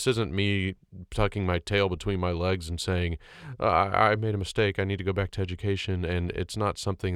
isn't me tucking my tail between my legs and saying uh, I made a mistake. I need to go back to education, and it's not something